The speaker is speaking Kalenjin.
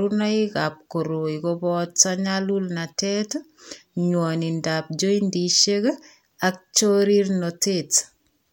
kaborunoik ab koroi koboto nyalulnatet, nywonindab joindisiek ak chorirnotet